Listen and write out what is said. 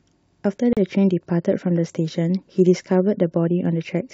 after the train departed from the station he discovered the body on the tracks